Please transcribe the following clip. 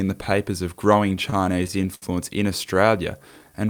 in the papers of growing Chinese influence in Australia and